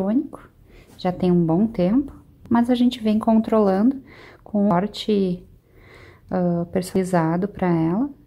crônico, já tem um bom tempo, Mas a gente vem controlando com corte uh, personalizado para ela.